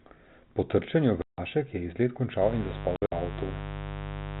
Po trčenju v jašek je izlet končal in zaspal v avtu.